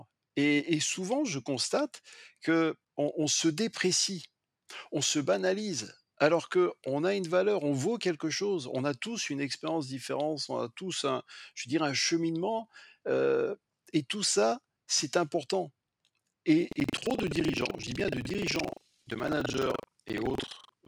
Et, souvent, je constate que on, se déprécie, on se banalise, alors que on a une valeur, on vaut quelque chose, on a tous une expérience différente, on a tous un, je dire, un cheminement, euh, et tout ça, c'est important. Et, et trop de dirigeants, je dis bien de dirigeants, de managers et autres euh,